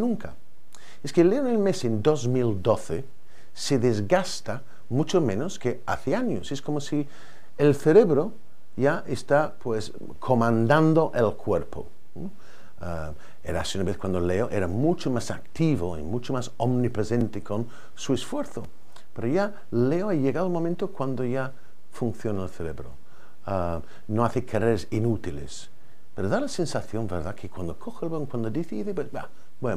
nunca. Es que Lionel Messi en 2012 se desgasta mucho menos que hace años. Es como si el cerebro ya está pues comandando el cuerpo. Ah, era así una vez cuando leo, era mucho más activo y mucho más omnipresente con su esfuerzo. Pero ya leo ha llegado el momento cuando ya funciona el cerebro. Ah, no hace carreras inútiles. Pero da la sensación, ¿verdad?, que cuando coge el balón, cuando decide, pues, va, voy a